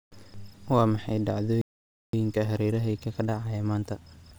Waa maxay dhacdooyinka hareerahayga ka dhacaya maanta?